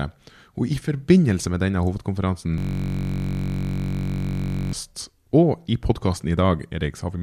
Og i forbindelse med denne hovedkonferansen podkast. Og i podkasten i dag Erik, så har vi